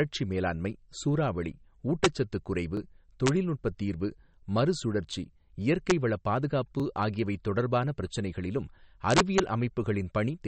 வறட்சி மேலாண்மை, சூறாவளி, ஊட்டச்சத்து குறைவு, தொழில்நுட்ப தீர்வு, மறுசுழற்சி, இயற்கை வள பாதுகாப்பு ஆகியவை தொடர்பான பிரச்சனைகளிலும் அறிவியல் அமைப்புகளின் பணி